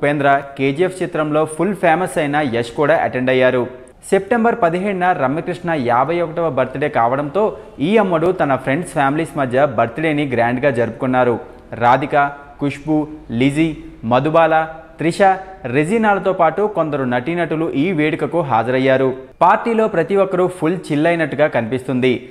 Upendra KGF చిత్రంలో full famous అయిన యష్ కూడా అటెండ్ అయ్యారు సెప్టెంబర్ పదిహేడున రమ్యకృష్ణ యాభై ఒకటవ బర్త్డే కావడంతో ఈ అమ్మడు తన ఫ్రెండ్స్ ఫ్యామిలీస్ మధ్య బర్త్డేని గ్రాండ్గా జరుపుకున్నారు రాధిక ఖుష్బు లిజీ మధుబాల త్రిష రెజినాలతో పాటు కొందరు నటీనటులు ఈ వేడుకకు హాజరయ్యారు పార్టీలో ప్రతి ఒక్కరూ ఫుల్ చిల్లైనట్టుగా కనిపిస్తుంది